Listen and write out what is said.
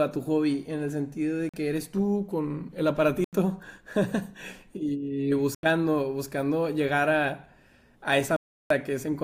a tu hobby, en el sentido de que eres tú con el aparatito y buscando, buscando llegar a, a esa meta que es